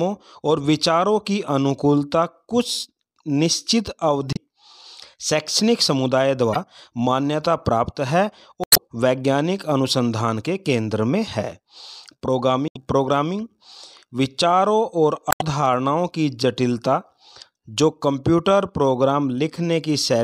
और विचारों की अनुकूलता कुछ निश्चित अवधि शैक्षणिक समुदाय द्वारा मान्यता प्राप्त है वैज्ञानिक अनुसंधान के केंद्र में है प्रोग्रामिंग प्रोग्रामिंग विचारों और अवधारणाओं की जटिलता जो कंप्यूटर प्रोग्राम लिखने की शैली